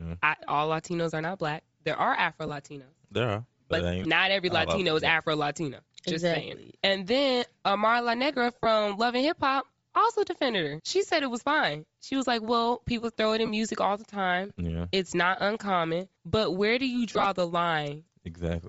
Mm-hmm. I, all Latinos are not black. There are Afro Latinos. There are. But, but not every Latino is Afro Latino. Just exactly. saying. And then Amara La Negra from Love and Hip Hop also defended her. She said it was fine. She was like, well, people throw it in music all the time. Yeah. It's not uncommon. But where do you draw the line? Exactly.